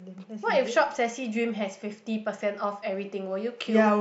what if shop sassy dream has fifty percent off everything would you queue